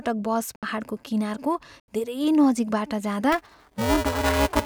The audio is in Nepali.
पटक बस पाहाडको किनारको धेरै नजिकबाट जाँदा म डराएको